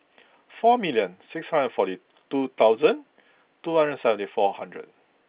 four million six five or forty two thousand two hundred and seventy four hundred